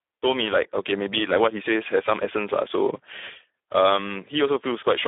told me like, okay, maybe like what he says has some essence. La. So um he also feels quite